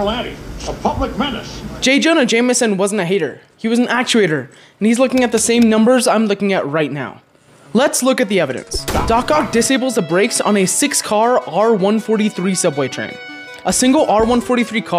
vigilante, a public menace. J. Jonah Jameson wasn't a hater. He was an actuator, and he's looking at the same numbers I'm looking at right now. Let's look at the evidence. Doc Ock disables the brakes on a six-car R143 subway train. A single R143